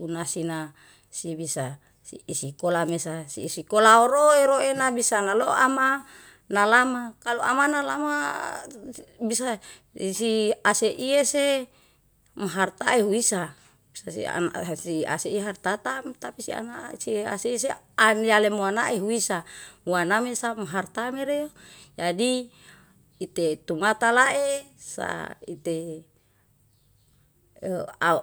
unah sina sibisa siisikola mesa seisikola roe-roe anbisa naloa ama nalama. Kalu amana lama bisa isi aseiese muharta uhiisa jadi an ahasi asihia tatam tapi siana acie asise anyale monae huisa. Waname sam hatamere, jadi itetumata lae sa ite au